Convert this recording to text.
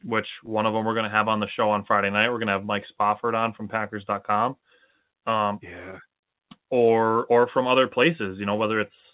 which one of them we're going to have on the show on Friday night. We're going to have Mike Spofford on from Packers.com. Um, yeah. Or, or from other places, you know, whether it's,